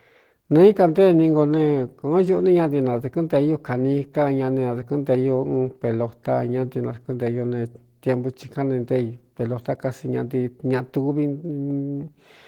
neeí kantée ni ngo ne kūón ñuꞌu ní ña nti nadɨ̄kɨ́ɨn nte ñú kanii kán ña ne nadɨ̄kɨ́n nte ñú un pelota ñá nti nadɨ̄kɨ́nte ñú ne tiempu thikán ne nté i pelota ká si ña ntii ñaꞌa tuvi